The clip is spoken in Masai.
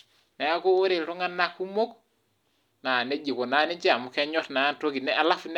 , nieku wore iltunganak kumuk naa nejia ikunaa ninje amu kenyorr naa entoki, alfu